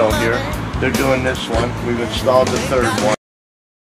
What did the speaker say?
here. They're doing this one. We've installed the third one.